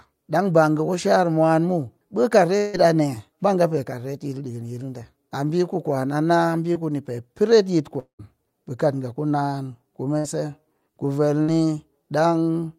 ɗang ba nga shar mwan muw ɓi kɨ kat retyit anee ba nga pe kat reyit ɗikɨn yil ɗe. A ɓi ku kwan a na ɓi kuni pe pee retyit ɓe kat nga ku naan kume se, ku vel ɗang